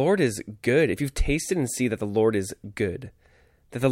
Lord is good. If you've tasted and see that the Lord is good, that the Lord